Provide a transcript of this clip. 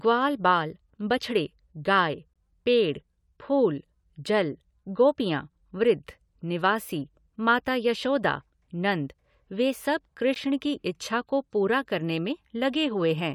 ग्वालबाल, बछ़डे, गाय, पेड़, फूल, जल, गोपियँ, वृद्ध, निवासी, माता यशोदा, नन्द, वे सब कृष्ण की इच्छा को पूरा करने में लगे हुए हैं।